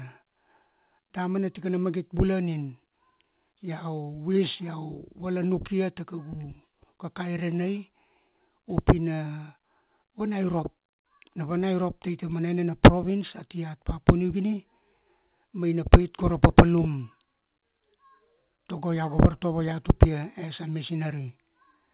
Damana tikana magit bula nin iau wish iau vala nukia ta kaugu, kakairanai upi na, vanairop, i na vanairop tai taumana enena province ati ia Papua New Guinea, ma ina pait go ra papalum, tago iau ga vartovo iat upia, as a Missionary.